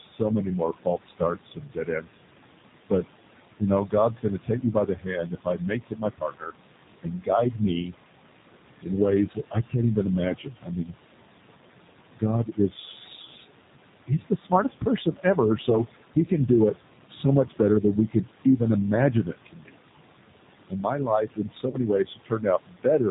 so many more false starts and dead ends. But, you know, God's going to take me by the hand if I make him my partner and guide me in ways that I can't even imagine. I mean, God is he's the smartest person ever, so he can do it so much better than we can even imagine it can be. And my life in so many ways has turned out better